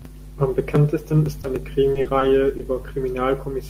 Am bekanntesten ist seine Krimireihe über Kriminalkommissarin